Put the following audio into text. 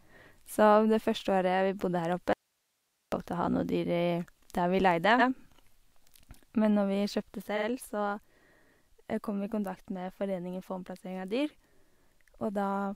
Så v det første året vi bodde her oppe lov til å ha noe dyr i der vi leide Men når vi kjøpte selv, så kom vi i kontakt med Foreningen for omplassering av dyr, Og da...